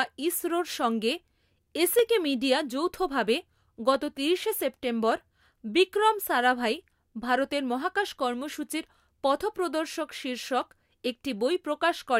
ইসরোর সঙ্গে A C K media যৌথভাবে গত তিরিশে সেপ্টেম্বর বিক্রম সারাভাই ভারতের মহাকাশ কর্মসূচির পথপ্রদর্শক শীর্ষক একটি বই প্রকাশ